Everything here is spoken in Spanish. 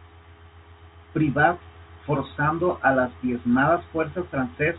Privat, forzando a las diezmadas fuerzas francesas